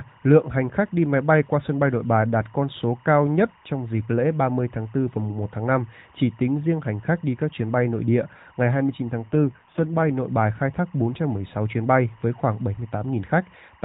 lượng hành khách đi máy bay qua sân bay Nội Bài đạt con số cao nhất trong dịp lễ 30 tháng 4 và 1 tháng 5, chỉ tính riêng hành khách đi các chuyến bay nội địa. Ngày 29 tháng 4, sân bay Nội Bài khai thác 416 chuyến bay với khoảng 78.000 khách,